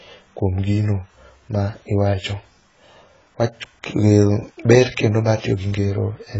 kuom gino ma iwacho. Ber kendo mar tiyo gi ngero en